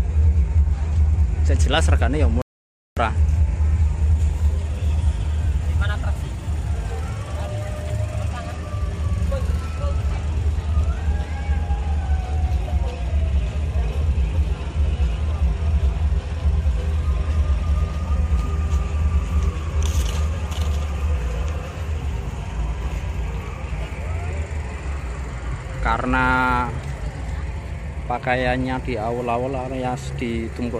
jelas regane ya murah karena pakaiannya di awal-awal anu ya di tumpuk